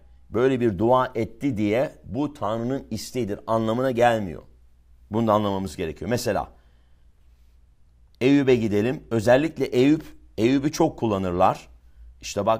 böyle bir dua etti diye bu Tanrı'nın isteğidir anlamına gelmiyor. Bunu da anlamamız gerekiyor. Mesela Eyüp'e gidelim. Özellikle Eyüp, Eyüp'ü çok kullanırlar. İşte bak